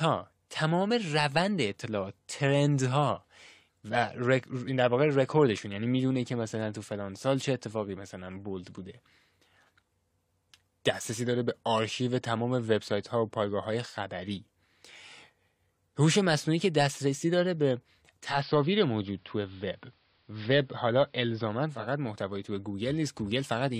ها تمام روند اطلاعات ترند ها و رک... در واقع رکوردشون یعنی میدونه که مثلا تو فلان سال چه اتفاقی مثلا بولد بوده دسترسی داره به آرشیو تمام وبسایت ها و پایگاه های خبری هوش مصنوعی که دسترسی داره به تصاویر موجود توی وب وب حالا الزاما فقط محتوایی تو گوگل نیست گوگل فقط